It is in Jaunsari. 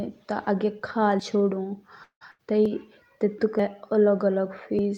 खाल कोर्डी ती गाडी टेटके खराब लोग ओलोग पिक